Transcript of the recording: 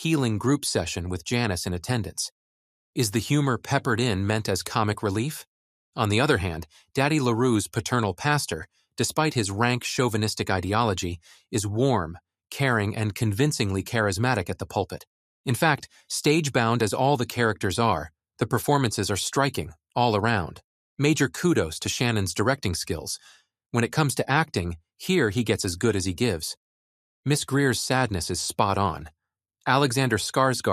healing group session with Janice in attendance. Is the humor peppered in meant as comic relief? On the other hand, Daddy LaRue's paternal pastor, despite his rank chauvinistic ideology, is warm, caring, and convincingly charismatic at the pulpit. In fact, stage-bound as all the characters are, the performances are striking, all around. Major kudos to Shannon's directing skills. When it comes to acting, here he gets as good as he gives. Miss Greer's sadness is spot on. Alexander Skarsgård